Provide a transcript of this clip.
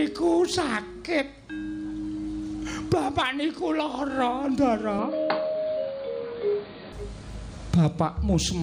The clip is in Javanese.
niku sakit bapak niku lara ndara bapakmu